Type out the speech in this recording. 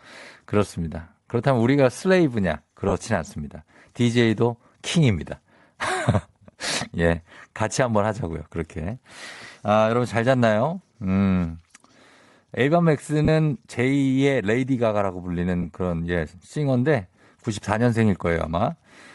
그렇습니다. 그렇다면 우리가 슬레이브냐? 그렇진 않습니다. DJ도 킹입니다. 예. 같이 한번 하자고요. 그렇게. 아, 여러분 잘 잤나요? 음. 에이반 맥스는 제2의 레이디 가가라고 불리는 그런 예 싱어인데 94년생일 거예요 아마